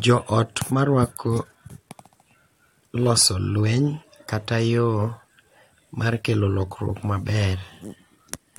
Jo ot ma rwako loso lweny kaka yo mar kelo lokruok maber